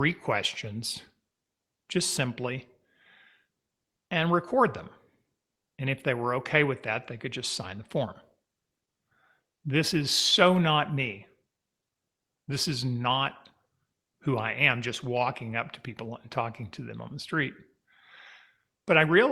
three questions, just simply, and record them. And if they were okay with that, they could just sign the form. This is so not me. This is not who I am, just walking up to people and talking to them on the street. But I